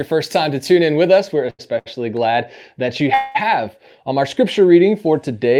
your first time to tune in with us, we're especially glad that you have. Um, our scripture reading for today comes